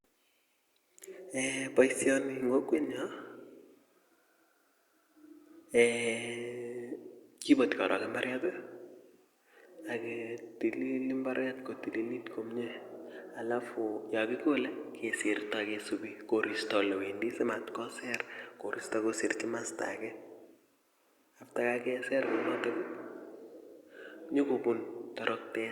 eeh boisioni eng kokwetnyo kiboti korok mbaret aketilil mbaret kapsa koek komye alafu yokikole kesirtoi kesubi koristo olewendi simatkoser koristo koserchin kimasta ake after kakeser nyikobun toroktet